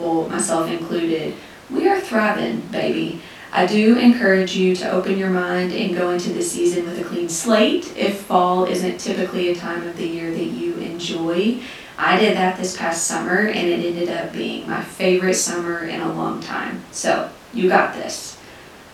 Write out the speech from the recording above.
myself included, we are thriving, baby. I do encourage you to open your mind and go into the season with a clean slate if fall isn't typically a time of the year that you enjoy. I did that this past summer and it ended up being my favorite summer in a long time. So, you got this.